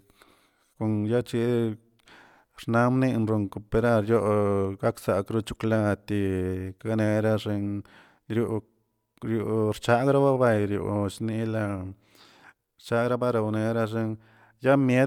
kon yache xnamne ron koperar kaksakra chokwlati guenra xen rioꞌ rchadrababio riochnila shara baronela